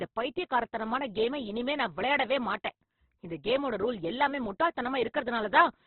பைத்தியக்காரத்தனமான கேம இனிமே நான் விளையாடவே மாட்டேன். இந்த கேமோட ரூல் எல்லாமே முட்டாள்தனமா இருக்கறதுனாலதான்,